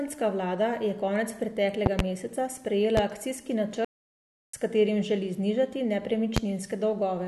Islandska vlada je konec preteklega meseca sprejela akcijski načrt, s katerim želi znižati nepremičninske dolgove.